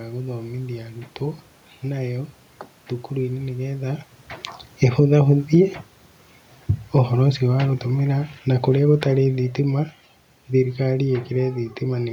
gũthomithia arutwo nayo thukuru-ini, nĩ getha ĩhũthahũthie ũhoro ũcio wa gũtũmĩra na, kũrĩa gũtarĩ thitima, thirikari ĩkĩre thitima nĩ